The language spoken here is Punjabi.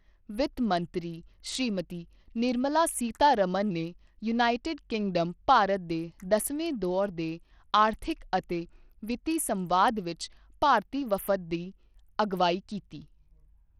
ਵਿੱਤ ਮੰਤਰੀ ਸ਼੍ਰੀਮਤੀ ਨਿਰਮਲਾ ਸੀਤਾਰਮਣ ਨੇ ਯੂਨਾਈਟਿਡ ਕਿੰਗਡਮ ਭਾਰਤ ਦੇ 10ਵੇਂ ਦੌਰ ਦੇ ਆਰਥਿਕ ਅਤੇ ਵਿੱਤੀ ਸੰਵਾਦ ਵਿੱਚ ਭਾਰਤੀ ਵਫ਼ਦ ਦੀ ਅਗਵਾਈ ਕੀਤੀ